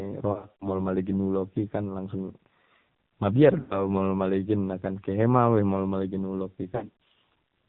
rohakku molo ma ligin uloki kan mabiar au molo maligin nakan kehe mau i molo maligin ulok i kan,